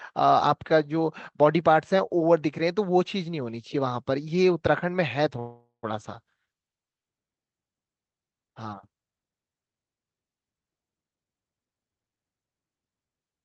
अ, आपका जो body parts हैं ओवर दिख रहे हैं तो वो चीज नहीं होनी चाहिए वहां पर ये उत्तराखंड में है थोड़ा सा हाँ